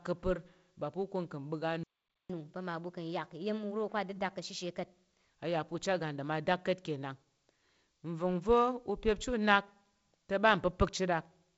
ka per babu kong ka bək a nong pa ma buk a nyak iya̱m roko aɗədək ka̱ shishe ka̱t aya pa uche ga dem a dak kat ka̱ nang nva̱ngva̱ u pye chit u nok te bu papa chit dak